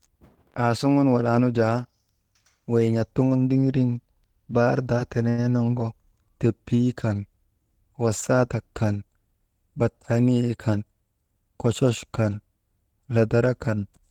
Aasuŋun walaa nu jaa wey n̰at suŋun ndiŋirin barrdaa tenee nuŋun tapii kan, wasaadak kan bataaniyee kan kochoch kan ladara kan,